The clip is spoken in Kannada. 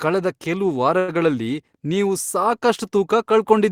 ಕಳೆದ ಕೆಲ್ವು ವಾರಗಳಲ್ಲಿ ನೀವು ಸಾಕಷ್ಟ್ ತೂಕ ಕಳ್ಕೊಂಡಿದ್ದೀರಿ!